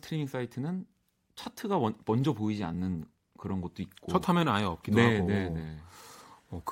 스트리밍 사이트는 차트가 원, 먼저 보이지 않는 그런 것도 있고 첫 화면은 아예 없기도 네, 하고 네, 네. 어, 그